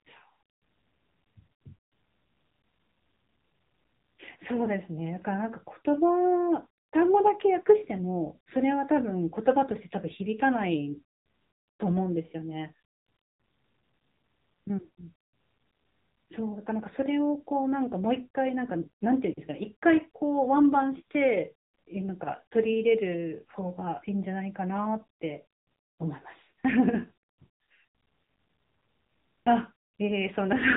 そうですね。だからなんか言葉単語だけ訳してもそれは多分言葉として多分響かないと思うんですよね。うんそう、だからなんかそれをこうなんかもう一回なんかなんていうんですかね、一回こうワンバンしてえなんか取り入れる方がいいんじゃないかなって思います。あ、えー、そんなそ